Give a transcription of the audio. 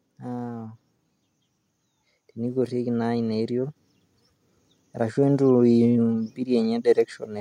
nigusieki naa ninye aerial naa